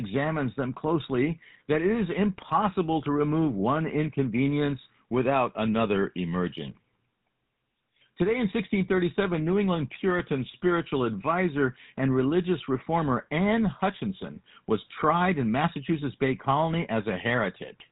examines them closely, that it is impossible to remove one inconvenience without another emerging. Today in 1637, New England Puritan spiritual adviser and religious reformer Anne Hutchinson was tried in Massachusetts Bay Colony as a heretic.